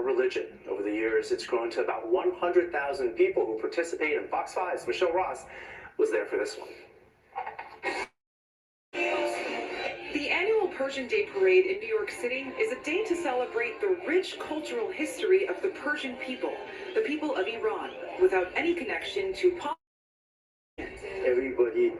religion. Over the years, it's grown to about 100,000 people who participate in Fox 5's Michelle Ross was there for this one. The Persian Day Parade in New York City is a day to celebrate the rich cultural history of the Persian people, the people of Iran, without any connection to Everybody